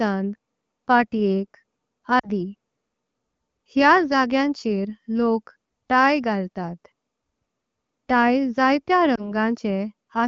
आँ पार्टीएक आदी हेआ जागेआँचेर। लोक तिए घालतात तिए जायतें रंगाचे।